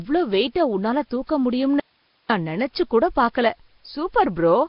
இவ்ளோ வெயிட்ட உன்னால தூக்க முடியும்னு நான் நினைச்சுச்சு கூட பாக்கல. Super bro!